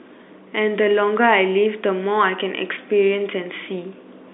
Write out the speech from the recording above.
and the longer I live the more I can experience and see